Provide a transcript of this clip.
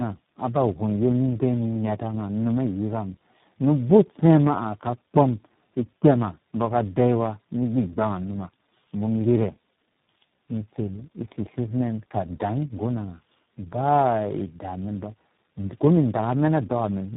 unga aba aghong iyor mi ideɛ ni inɛta unga unum ai iyakami nu ubo utsɛma ha aka akpɔm. ikpemma umbo aka adeyi wa ni igbigbanga unuma umum irherhɛ isisesmɛn ke dar ngguna unga ba ida mɛn ba ko umɛn idak amena adɔkamen